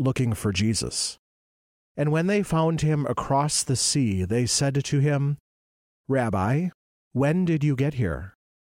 looking for Jesus. And when they found him across the sea, they said to him, Rabbi, when did you get here?